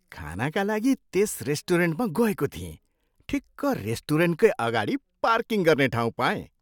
खानाका लागि त्यस रेस्टुरेन्टमा गएको थिएँ, ठिक्क रेस्टुरेन्टकै अगाडि पार्किङ गर्ने ठाउँ पाएँ।